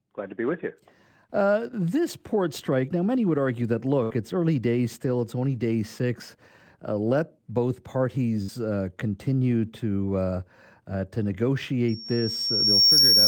Glad to be with you. Uh, this port strike, now, many would argue that, look, it's early days still, it's only day six. Uh, let both parties uh, continue to, uh, uh, to negotiate this, they'll figure it out.